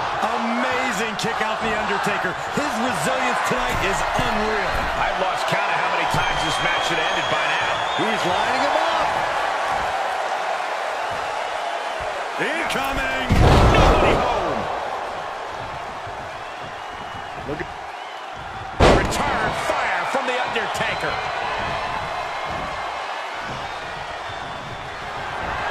Amazing kick out The Undertaker. His resilience tonight is unreal. I've lost count of how many times this match should have ended by now. He's lining him up. Incoming! Nobody